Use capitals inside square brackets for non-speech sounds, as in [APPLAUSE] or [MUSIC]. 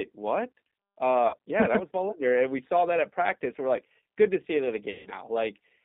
what? Uh, yeah, that was Wallinder, [LAUGHS] and we saw that at practice. We're like, good to see it at a game now. Like